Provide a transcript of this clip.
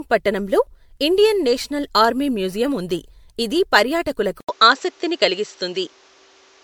పట్టణంలో Indian National Army Museum ఉంది, ఇది పర్యాటకులకు ఆసక్తిని కలిగిస్తుంది.